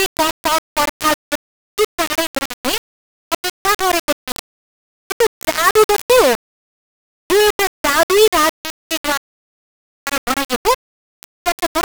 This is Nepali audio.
कम्पाउन्ड पर्खाल यति चाँडै बनिने अपेक्षा गरेको थिइनँ, यो त जादु जस्तै हो! यो एउटा जादुई राजमिस्त्रीद्वारा बनाइएको आश्चर्यजनक